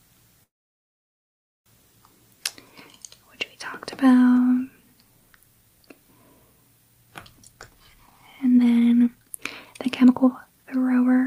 which we talked about. And then the chemical